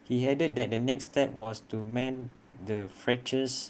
he added that the next step was to mend the fractures